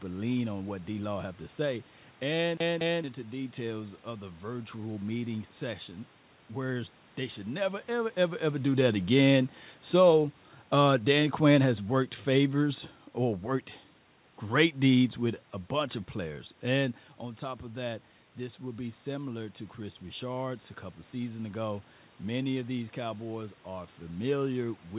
lean on what D Law have to say. And into details of the virtual meeting session, whereas they should never, ever, ever, ever do that again. So uh, Dan Quinn has worked favors or worked great deeds with a bunch of players. And on top of that, this will be similar to Chris Richards a couple seasons ago. Many of these Cowboys are familiar